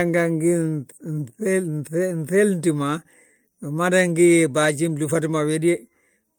gí nŧedi ma, wi ma dan gí baajin blúŧa ma wéde.